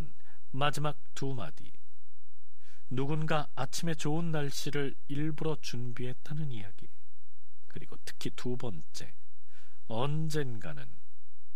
마지막 두 마디. 누군가 아침에 좋은 날씨를 일부러 준비했다는 이야기. 그리고 특히 두 번째. 언젠가는